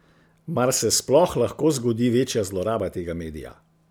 Mar se sploh lahko zgodi večja zloraba tega medija?